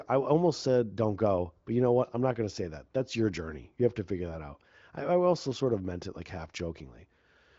I almost said don't go, but you know what? I'm not going to say that. That's your journey. You have to figure that out. I, I also sort of meant it like half jokingly.